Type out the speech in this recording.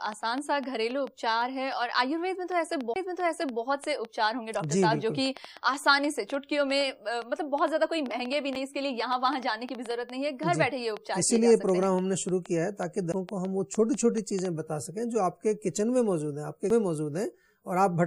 आसान सा घरेलू उपचार है और आयुर्वेद में तो ऐसे बहुत से उपचार होंगे डॉक्टर साहब जो कि आसानी से चुटकियों में मतलब बहुत ज्यादा कोई महंगे भी है इसके लिए यहाँ वहाँ जाने की भी जरूरत नहीं है घर बैठे ये उपचार इसीलिए प्रोग्राम हमने शुरू किया है ताकि दर्शकों को हम वो छोटी छोटी चीजें बता सकें जो आपके किचन में मौजूद है आपके में मौजूद है और आप